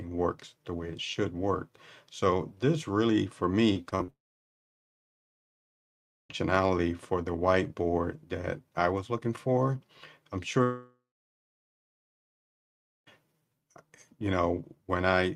works the way it should work. So this really, for me, completes functionality for the whiteboard that I was looking for. I'm sure you know, when I